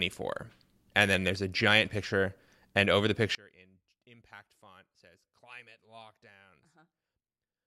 And then there's a giant picture, and over the picture in impact font says climate lockdowns. Uh-huh.